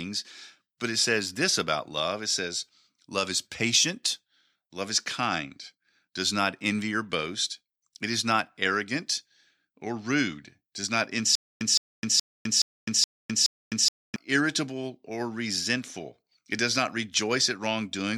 but it says this about love it says love is patient love is kind does not envy or boast it is not arrogant or rude does not insist irritable or resentful. It does not rejoice at wrongdoing,